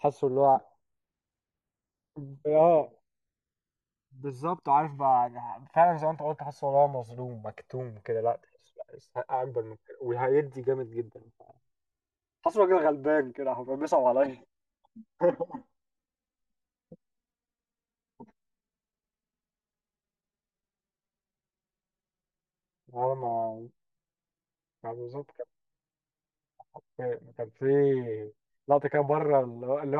تحسه اللي هو اه بالظبط عارف بقى فعلا زي ما انت قلت تحسه اللي هو مظلوم مكتوم كده لا تحسه لا، يستحق اكبر من كده وهيدي جامد جدا حاسه راجل غلبان كده حرفيا بيصعب عليا اه ما ما بالظبط كان في كان في لقطة كده بره اللي هو اللي